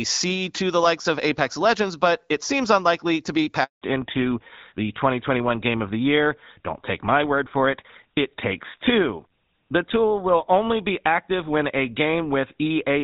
to the likes of Apex Legends, but it seems unlikely to be patched into the 2021 Game of the Year. Don't take my word for it, it takes two. The tool will only be active when a game with